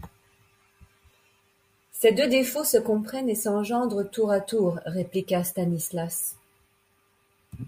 Ces deux défauts se comprennent et s'engendrent tour à tour, répliqua Stanislas.